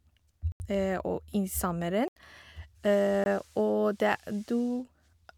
Og i sommeren og det du